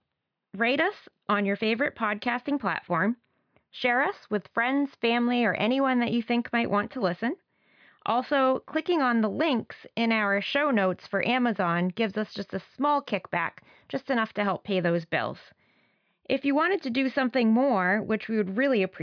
Rate us on your favorite podcasting platform, share us with friends, family, or anyone that you think might want to listen. Also, clicking on the links in our show notes for Amazon gives us just a small kickback, just enough to help pay those bills. If you wanted to do something more, which we would really